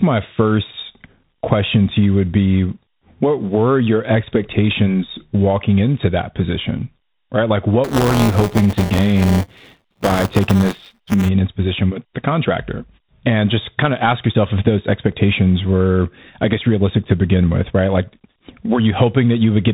my first question to you would be what were your expectations walking into that position? Right? Like what were you hoping to gain by taking this maintenance position with the contractor? And just kind of ask yourself if those expectations were, I guess, realistic to begin with, right? Like were you hoping that you would get